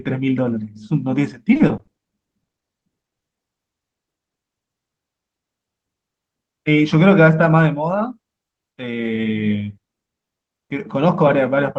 tres mil dólares? Eso no tiene sentido. Eh, yo creo que ahora está más de moda. eh, que- conozco varias, varias